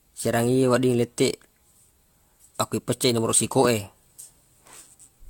siarang ye wedding letteq akko ipecceq nomoroq sikowe.